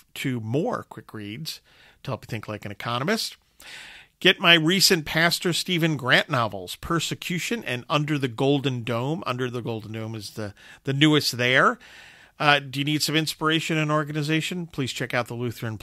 More Quick Reads to help you think like an economist. Get my recent Pastor Stephen Grant novels, Persecution and Under the Golden Dome. Under the Golden Dome is the, the newest there. Uh, do you need some inspiration and organization? Please check out the Lutheran